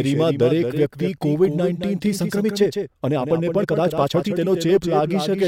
શેરીમાં દરેક વ્યક્તિ કોવિડ નાઇન્ટીનથી સંક્રમિત છે અને આપણને પણ કદાચ પાછળથી તેનો ચેપ લાગી શકે છે.